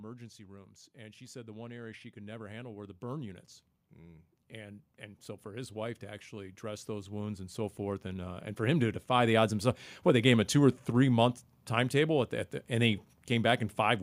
emergency rooms, and she said the one area she could never handle were the burn units. Mm and and so for his wife to actually dress those wounds and so forth, and uh, and for him to defy the odds himself. Well, they gave him a two or three month timetable at the, at the, and he came back in five